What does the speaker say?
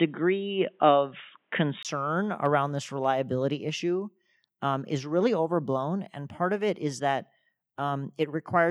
degree of concern around this reliability issue um, is really overblown. And part of it is that um, it requires